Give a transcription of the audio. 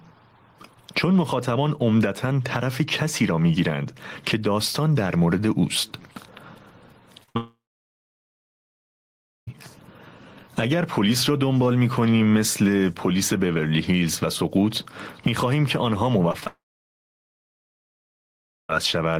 چون مخاطبان عمدتا طرف کسی را میگیرند که داستان در مورد اوست اگر پلیس را دنبال می کنیم مثل پلیس بورلی هیلز و سقوط می خواهیم که آنها موفق عوض شود